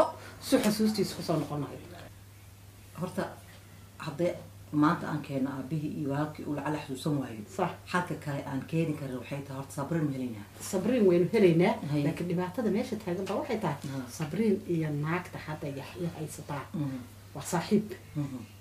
soo xasuustiisa kusoo noqonayo horta haddee maanta aan keeno aabihii iyo halkii uu lacala xusuusan waayo halka kale aan keeni karin waxay tahay horta sabriin ma helaynaa sabriin waynu helaynaa laakiin dhibaatada meesha taagan ba waxay tahay ah. sabriin iyo naagta hadda yaxyo haysataa mm-hmm. waa saaxiib mm-hmm.